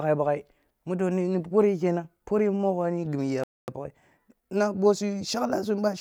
baghai-baghai mudoni pore kenam por mongho ni gimi iya paghe. Na boshi shagla sum ba